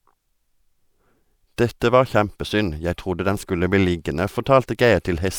Dette var kjempesynd, jeg trodde den skulle bli liggende, fortalte Geir til